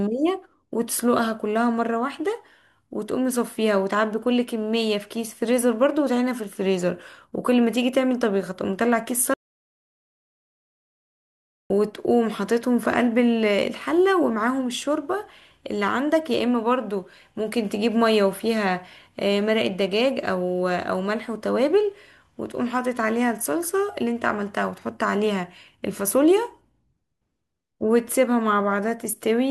كمية وتسلقها كلها مرة واحدة وتقوم مصفيها وتعبي كل كمية في كيس فريزر برضو وتعينها في الفريزر وكل ما تيجي تعمل طبيخة تقوم مطلع كيس وتقوم حاططهم في قلب ال- الحلة ومعاهم الشوربة اللي عندك يا اما برضو ممكن تجيب مية وفيها آه، مرق الدجاج او او ملح وتوابل وتقوم حاطط عليها الصلصة اللي انت عملتها وتحط عليها الفاصوليا وتسيبها مع بعضها تستوي